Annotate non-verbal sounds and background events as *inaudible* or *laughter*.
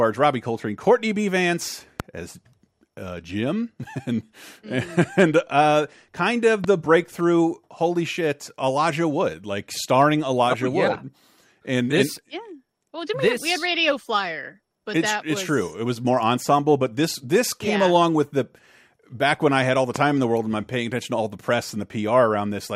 Robards, Robbie Coltrane, Courtney B. Vance as uh, Jim, *laughs* and mm. and uh, kind of the breakthrough. Holy shit, Elijah Wood, like starring Elijah oh, yeah. Wood. And this, and, yeah. Well, didn't we, this, we had Radio Flyer, but it's, that was... it's true. It was more ensemble, but this this came yeah. along with the back when I had all the time in the world and I'm paying attention to all the press and the PR around this,